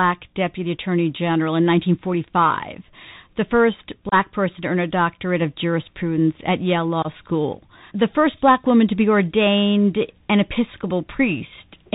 black deputy attorney general in 1945, the first black person to earn a doctorate of jurisprudence at Yale Law School, the first black woman to be ordained an Episcopal priest